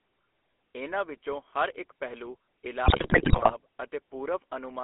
ਇਹਨਾਂ ਵਿੱਚੋਂ ਹਰ ਇੱਕ ਪਹਿਲੂ ਇਲਾਜ ਦੇ ਜਵਾਬ ਅਤੇ ਪੂਰਵ ਅਨੁਮਾਨ